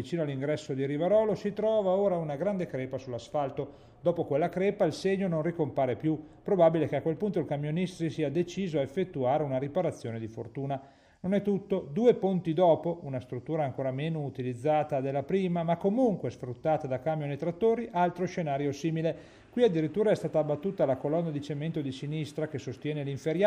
vicino all'ingresso di Rivarolo si trova ora una grande crepa sull'asfalto. Dopo quella crepa il segno non ricompare più, probabile che a quel punto il camionista si sia deciso a effettuare una riparazione di fortuna. Non è tutto, due ponti dopo, una struttura ancora meno utilizzata della prima, ma comunque sfruttata da camion e trattori, altro scenario simile. Qui addirittura è stata abbattuta la colonna di cemento di sinistra che sostiene l'inferiata,